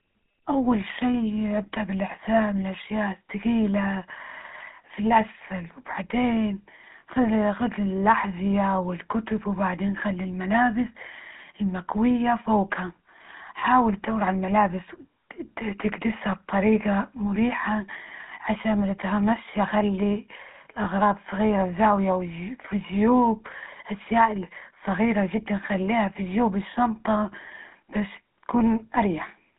أول شي أبدء بالحزام الأشياء التقيلة في الأسفل، وبعدين خلي ياخد للأحذية والكتب، وبعدين خلي الملابس المكوية فوقها، حاول تدور على الملابس تكدسها بطريجة مريحة عشان ما تتهمش يخلي الأغراض للصغيرة فى زاوية وجي- في جيوب أشياء ال صغيرة جدا، خليها في جيوب الشنطة، بش تكون أريح.